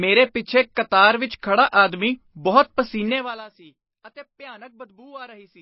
ਮੇਰੇ ਪਿੱਛੇ ਕਤਾਰ ਵਿੱਚ ਖੜ੍ਹਾ ਆਦਮੀ ਬਹੁਤ ਪਸੀਨੇ ਵਾਲਾ ਸੀ ਅਤੇ ਭਿਆਨਕ ਬਦਬੂ ਆ ਰਹੀ ਸੀ।